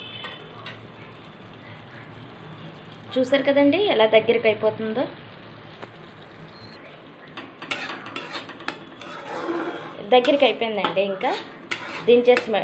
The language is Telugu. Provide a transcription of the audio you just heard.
చూసారు కదండి ఎలా దగ్గరికి అయిపోతుందో దగ్గరికి అయిపోయిందండి ఇంకా దించేసి